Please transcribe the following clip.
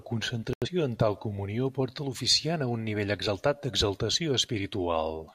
concentració en tal comunió porta l'oficiant a un nivell exaltat d'exaltació espiritual.